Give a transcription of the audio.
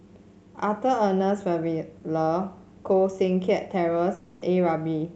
Arthur Ernest Koh Seng Kiat Terence A Ramli